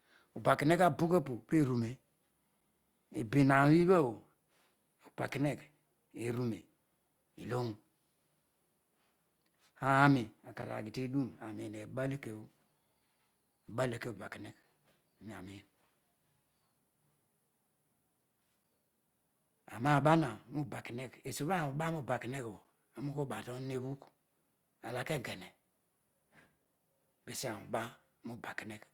oba kehegh abighaph po erubhe ibihar ibhabho obakeinery erubhe llorou aaro, akaraghi tedun aroiin ebalike bho eba like obakenegh areiaroiin aaroa bana roobakenegh esoobho ani uba roba keheyh obho aro, ughi uba tohoh ebhugh talaka engene penaro, uba nobakenegh